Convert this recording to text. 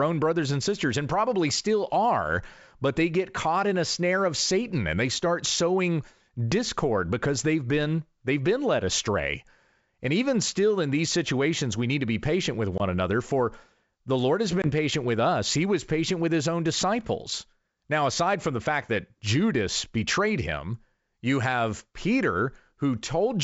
own brothers and sisters, and probably still are, but they get caught in a snare of Satan and they start sowing discord because they've been they've been led astray. And even still in these situations, we need to be patient with one another, for the Lord has been patient with us. He was patient with his own disciples. Now, aside from the fact that Judas betrayed him, you have Peter who told